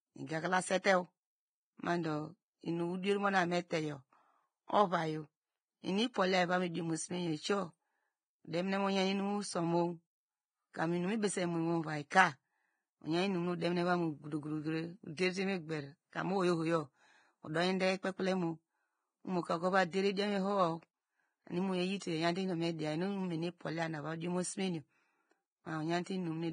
me gaglasete madu odier monameteyo inunu opohya ivumidiomo some yor udemine moya inu som ka mu ibise mu mouvaika oyan inum nu odemene vamu mene, kam ohoyo udote kpekpi lemmo omoka ogovadere idiom ihoho matubo imoyor eyite eyen inu me diya, iyor nu omene opohya na oga diomosomu